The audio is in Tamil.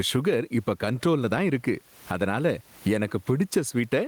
சுகர் இப்ப கண்ட்ரோல்ல தான் இருக்கு, அதனால எனக்கு பிடிச்ச ஸ்வீட்டை